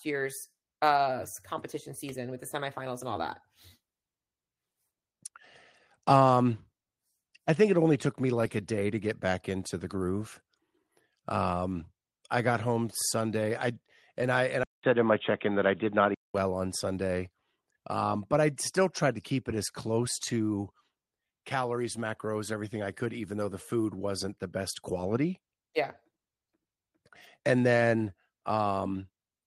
year's uh, competition season with the semifinals and all that? Um, I think it only took me like a day to get back into the groove. Um, I got home Sunday. I and I and I said in my check-in that I did not eat well on Sunday. Um, but I still tried to keep it as close to calories, macros, everything I could, even though the food wasn't the best quality. Yeah. And then, um,